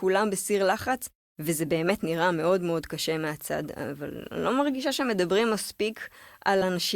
וכולם בסיר לחץ, וזה באמת נראה מאוד מאוד קשה מהצד, אבל אני לא מרגישה שמדברים מספיק על אנשים